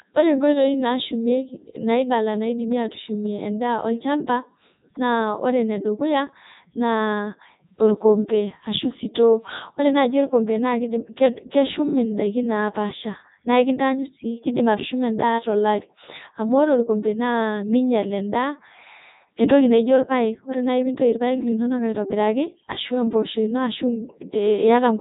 Ore nkoitoi naashumieki, naibala naidim aatushumie endaa olchamba naa ore nedukuya, naa orkombe ashu esutoo, ore naaji orkombe naa keidim, keshum indaiki napaasha naa ekintaanyu sii, keidim atushuma indaa lapa anaa larin, amu ore orkombe naa meinyal endaa entoki naijo irpaek, ore naaji piintoi orpaek linonok aitobiraki ashu emposho ino ashu te ieta